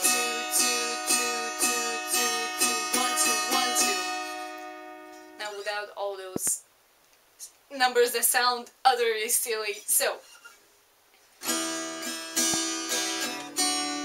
numbers that sound utterly silly. So,